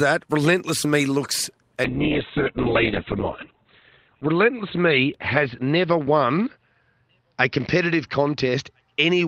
that, Relentless Me looks a near certain leader for mine. Relentless Me has never won a competitive contest